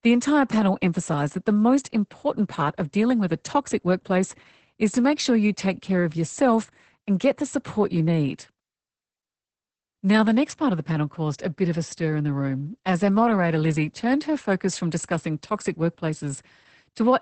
The entire panel emphasised that the most important part of dealing with a toxic workplace is to make sure you take care of yourself and get the support you need. Now, the next part of the panel caused a bit of a stir in the room as their moderator, Lizzie, turned her focus from discussing toxic workplaces to what